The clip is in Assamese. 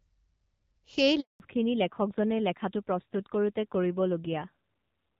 সেই লাভখিনি লেখকজনে লেখাটো প্ৰস্তুত কৰোঁতে কৰিবলগীয়া